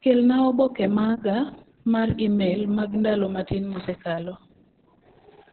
Kelna oboke maga mar imel mag ndalo matin mosekalo.